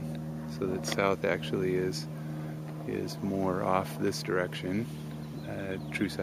so that south actually is is more off this direction, uh, true